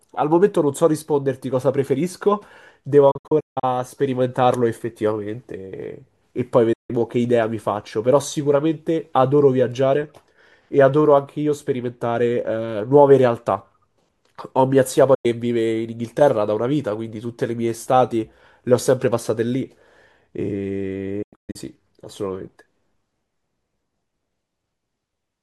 al momento non so risponderti cosa preferisco. Devo ancora sperimentarlo effettivamente e, e poi vedremo che idea mi faccio. Però sicuramente adoro viaggiare e adoro anche io sperimentare eh, nuove realtà. Ho mia zia poi che vive in Inghilterra da una vita, quindi tutte le mie estati le ho sempre passate lì. E quindi sì, assolutamente.